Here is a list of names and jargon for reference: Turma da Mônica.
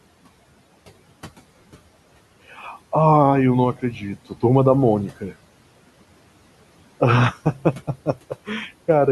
Ah, eu não acredito. Turma da Mônica. Cara,